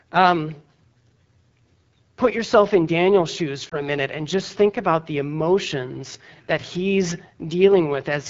Um, put yourself in Daniel's shoes for minute and just think about the emotions that he's dealing with as